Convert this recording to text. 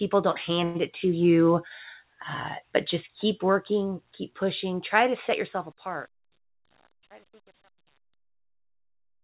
People don't hand it to you, uh, but just keep working, keep pushing, try to set yourself apart. Um, try to think of something outside the box that's not being